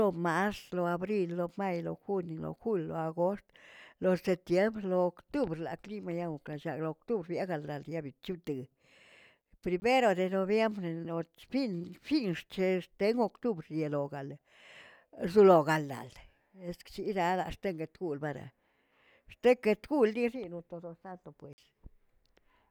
lo mars, lo abril, lo may, lo junio, lo jul, lo agost, lo septiembre, lo octubr laꞌclim mayakallakaꞌ lo octubr yagala yaglbid chupten primero de noviembre loch fin fin ̱xc̱he len octubre yelogale zlogaldad eskchirara xten yetgoꞌl bara' xteket gunlixiꞌ todosantos pues.